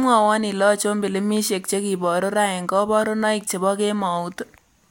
imwawon ile achon pilimisiek chegiboruu raa eng' kaborunoik che po kemout ii